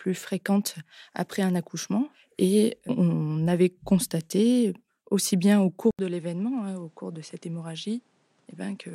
plus fréquentes après un accouchement. Et on avait constaté, aussi bien au cours de l'événement, hein, au cours de cette hémorragie, eh ben, qu'il